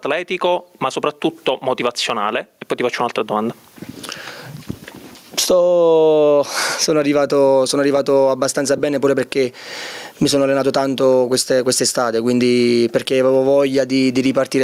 atletico, ma soprattutto motivazionale. E poi ti faccio un'altra domanda. Sto... Sono, arrivato, sono, arrivato, abbastanza bene pure perché mi sono allenato tanto quest'estate, quest quindi perché avevo voglia di, di ripartire